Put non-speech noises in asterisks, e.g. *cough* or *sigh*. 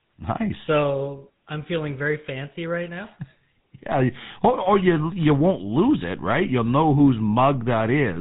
Nice. So I'm feeling very fancy right now. *laughs* yeah, or, or, you you won't lose it, right? You'll know whose mug that is